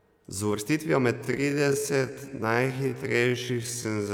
Z uvrstitvijo med trideset najhitrejših sem